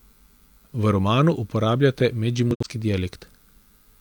V romanu uporabljate medžimurski dialekt.